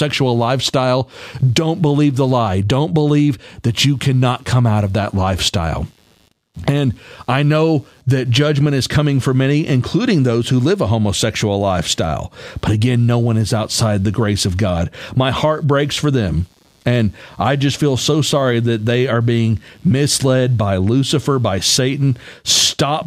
homosexual lifestyle, don't believe the lie. Don't believe that you cannot come out of that lifestyle. And I know that judgment is coming for many, including those who live a homosexual lifestyle. But again, no one is outside the grace of God. My heart breaks for them. And I just feel so sorry that they are being misled by Lucifer, by Satan. Stop